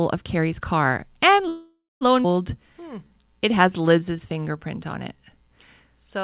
of Cari's car. And lo and behold, hmm. it has Liz's fingerprint on it.